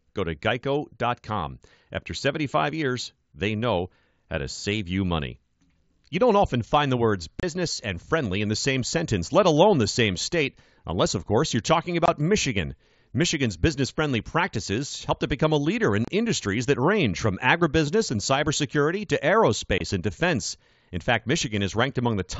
Go to geico.com. After 75 years, they know how to save you money. You don't often find the words business and friendly in the same sentence, let alone the same state, unless, of course, you're talking about Michigan. Michigan's business friendly practices helped it become a leader in industries that range from agribusiness and cybersecurity to aerospace and defense. In fact, Michigan is ranked among the